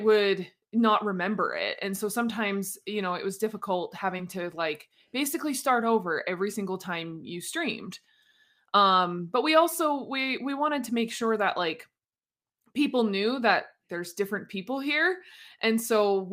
would not remember it. And so sometimes, you know, it was difficult having to like basically start over every single time you streamed. Um, but we also we we wanted to make sure that like people knew that there's different people here. And so